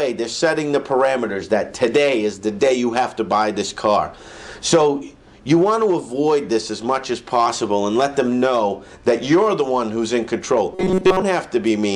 they're setting the parameters that today is the day you have to buy this car. So you want to avoid this as much as possible and let them know that you're the one who's in control. And you don't have to be mean,